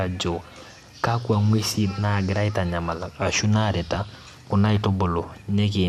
ajo kakwa ngwesi nagira aitanyamal ashu naarita kuna aitubulu, nikindim